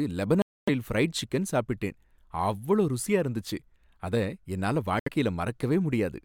Lebanon style fried chicken சாப்பிட்டேன், அவ்ளோ ருசியா இருந்துச்சு, அத என்னால வாழ்க்கைல மறக்கவே முடியாது.